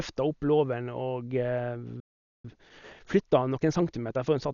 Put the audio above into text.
løfta opp låven og flytta han noen centimeter før hun